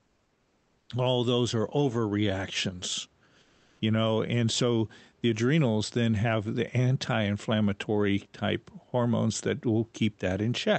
all those are overreactions you know and so the adrenals then have the anti-inflammatory type hormones that will keep that in check